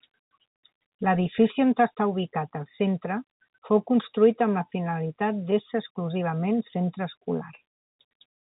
L'edifici on està ubicat el centre fou construït amb la finalitat d'ésser exclusivament centre escolar.